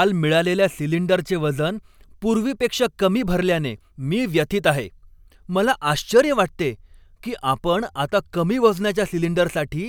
मिळालेल्या सिलिंडरचे वजन पूर्वीपेक्षा कमी भरल्याने मी व्यथित आहे. मला आश्चर्य वाटते की आपण आता कमी वजनाच्या सिलिंडरसाठी